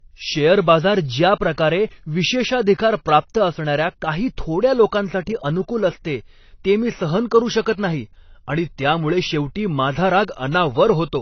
Share बाजार ज्याप्रकारे विशेषाधिकार प्राप्त असणाऱ्या काही थोड्या लोकांसाठी अनुकूल असते ते मी सहन करू शकत नाही आणि त्यामुळे शेवटी माझा राग अनावर होतो.